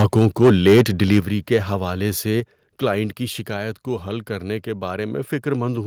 گاہکوں کو late delivery کے حوالے سے کلائنٹ کی شکایت کو حل کرنے کے بارے میں فکر مند